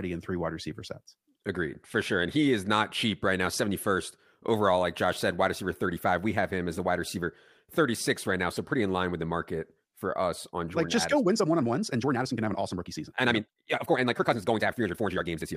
in three wide receiver sets. Agreed, for sure. And he is not cheap right now. 71st overall, like Josh said, wide receiver 35. We have him as the wide receiver 36 right now. So pretty in line with the market for us on Jordan. Like just Addison. go win some one on ones and Jordan Addison can have an awesome rookie season. And I know? mean, yeah, of course. And like Kirk Cousins is going to have 300, 400 yard games this year.